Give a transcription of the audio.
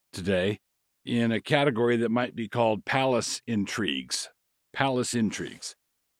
today in a category that might be called palace intrigues. Palace intrigues.